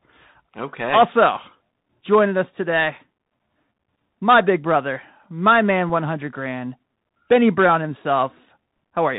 Okay. Also, joining us today, my big brother, my man 100 grand, Benny Brown himself. How are you,